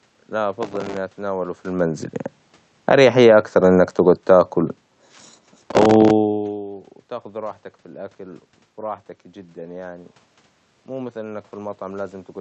لا، أفظل اني اتناوله في المنزل، أريحية أكثر انك تقعد تاكل، وتاخذ راحتك في الأكل، وراحتك جداً يعني، مو مثلاً انك في المطعم لازم تقعد